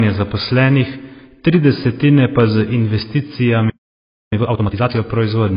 zaposlenih, tri desetine pa z investicijami v avtomatizacijo proizvodnje.